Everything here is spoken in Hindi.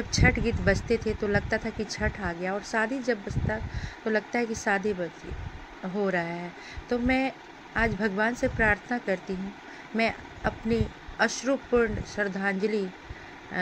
जब छठ गीत बजते थे तो लगता था कि छठ आ गया और शादी जब बजता तो लगता है कि शादी बज हो रहा है तो मैं आज भगवान से प्रार्थना करती हूँ मैं अपनी अश्रुपूर्ण श्रद्धांजलि